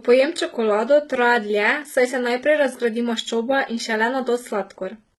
pojem čokolado, traja dlje, saj se najprej razgradi maščoba in šele nato sladkor.